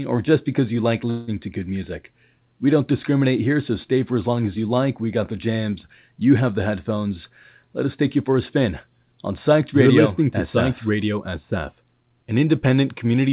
or just because you like listening to good music. We don't discriminate here, so stay for as long as you like. We got the jams, you have the headphones. Let us take you for a spin on Psyched Radio. You're listening to SF. Psyched Radio SF, an independent community